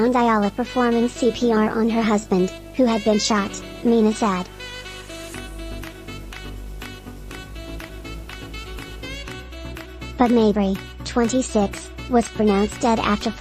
found Ayala performing CPR on her husband, who had been shot, Mina said. But Mabry, 26, was pronounced dead after